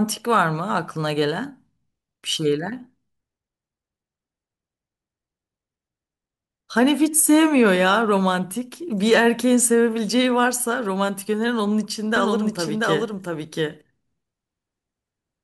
var mı aklına gelen bir şeyler? Hanif hiç sevmiyor ya romantik. Bir erkeğin sevebileceği varsa romantik önerin onun içinde alırım tabii ki.